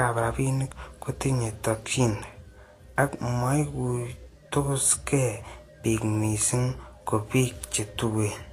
ab rabinik kotinye tokyin ak komoikuitos gee bik missing ko bik che tuen.